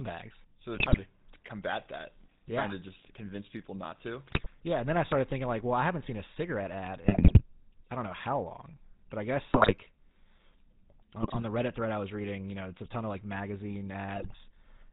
scumbags. So they're trying to combat that. Yeah. Trying to just convince people not to. Yeah, and then I started thinking like, well, I haven't seen a cigarette ad in I don't know how long, but I guess like on the Reddit thread I was reading, you know, it's a ton of like magazine ads,